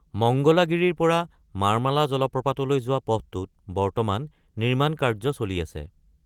মঙ্গলাগিৰিৰ পৰা মাৰ্মালা জলপ্ৰপাতলৈ যোৱা পথটোত বৰ্তমান নিৰ্মাণ কাৰ্য্য চলি আছে।